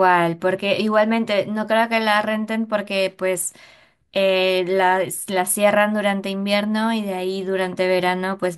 cual, porque igualmente no creo que la renten porque pues eh, la, la cierran durante invierno y de ahí durante verano pues